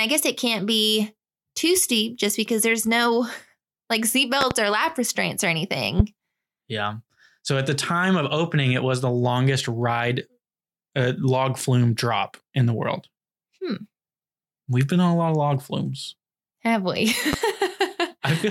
I guess it can't be too steep just because there's no like seatbelts or lap restraints or anything. Yeah. So at the time of opening, it was the longest ride uh, log flume drop in the world. Hmm. We've been on a lot of log flumes. Have we? I feel